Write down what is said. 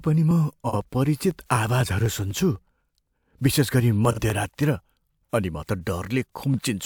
पनि म अपरिचित आवाजहरू सुन्छु, विशेषगरी मध्य राततिर, अनि म त डरले खुम्चिन्छु